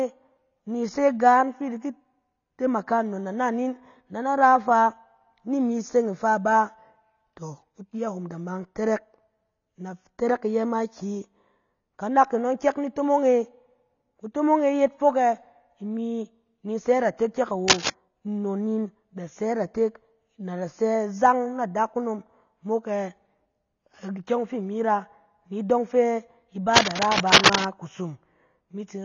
e, ni se gang fi in di ki tamaka nnon na na 'in, na na ra ifa, ni imi tse ifa bà. Tɔ!, iyɛ hom da man tɛrɛk, na tɛrɛk iyɛ makiyi, kanak in ɔng kyɛk ni tomong e. Kutomong e yet fok kɛ, imi ni in sɛ iratek kyɛk awo, in nnon in da sɛ iratek, na na sɛ izang na adakunom, mok e ikyɛng fɛ imi ra ni idɔng fɛ iba da ra bà ngma kusum. Imi tsin